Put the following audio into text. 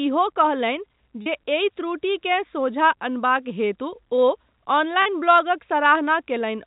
इहो कहलनि जे एहि त्रुटिकेँ सोझा अनबाक हेतु ओ ऑनलाइन ब्लॉगक सराहना कयलनि